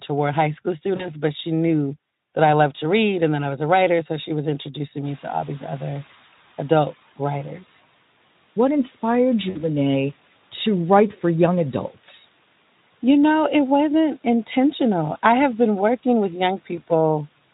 toward high school students, but she knew that I loved to read and that I was a writer, so she was introducing me to all these other adult writers. What inspired you, Renee, to write for young adults? You know, it wasn't intentional. I have been working with young people